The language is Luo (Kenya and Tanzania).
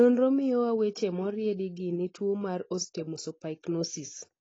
nonro miyowa weche moriedi gi ne tuo mar Osteomesopyknosis.